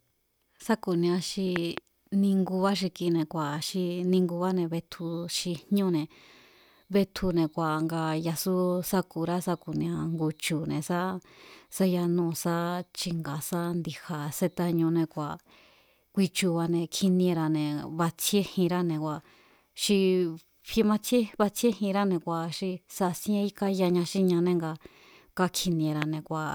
sá ku̱nia xi xi ningubá xi kuine̱, xi ningubá xi kuine̱ kua̱ xi ningubáne̱ betju xi jñúne̱, betjune̱ kua̱ ngaa̱ ya̱su sákurá sá ku̱nia ngu chu̱ne̱ sá sáyanúu̱ sá chi̱nga̱, sá ndi̱ja̱ sétáñúnée̱ kua̱, kui chu̱ba̱ne̱ kjiniera̱ne̱ batsjíé jinráne̱ kua̱ xi fi batsjíe jinráne̱ kua̱ xi saa̱síén káyaña xí ñané nga kákjiniera̱ne̱ kua̱